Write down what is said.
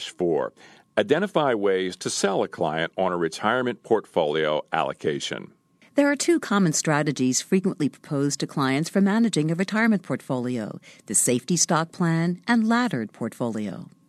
4 Identify ways to sell a client on a retirement portfolio allocation. There are two common strategies frequently proposed to clients for managing a retirement portfolio the safety stock plan and laddered portfolio.